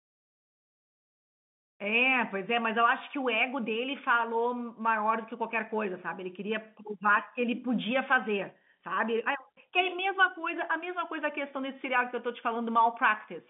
É, pois é, mas eu acho que o ego dele falou maior do que qualquer coisa, sabe? Ele queria provar que ele podia fazer, sabe? Ah, eu- Que é a mesma coisa, a mesma coisa a questão desse seriado que eu tô te falando, Malpractice,